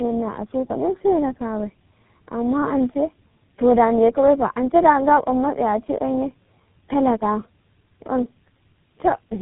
kamen sene ka bai amman ance to da daka baifa, ance da nga bam matsiyaci bam''yan talaka ''yan